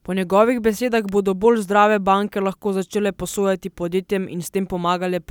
Po njegovih besedah bodo bolj zdrave banke lahko začele posojati podjetjem in s tem pomagale